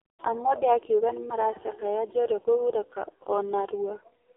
Amonde akĩuga nĩmaracskaya njorua kũhurũka onarua.